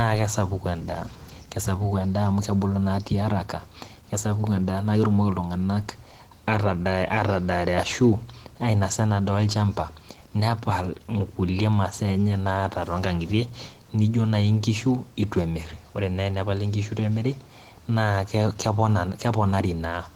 na kesapuku endaa, kesapuk endaa amu kebulu tiaraka naketumoki ltunganak atadaare ashu ainasa enadaa olchampa nepal nkulie masaa nai naata tonkangitie nijo nai nkishu ituemir, na ore nai enapali nkishu ituemiri na keponari na